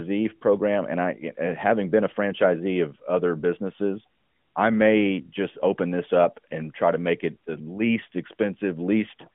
program. And I, eh, eh, having been a franchisee of other businesses, I may just open this up and try to make it the least expensive, least